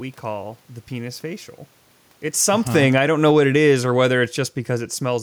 we call the penis facial. It's uh-huh. something, uh-huh. I don't know what it is, or whether it's just because it smells